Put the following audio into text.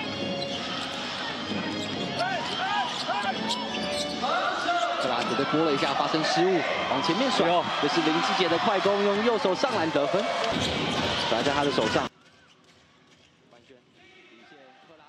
对吧？被拨了一下，发生失误，往前面甩。这是林志杰的快攻，用右手上篮得分。甩在他的手上，官宣底线克拉